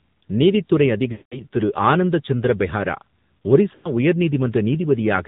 நீதித்துறை அதிகாரி திரு ஆனந்த சந்திர பெஹெரா ஒரிசா உயர் நீதிமன்ற நீதிபதியாக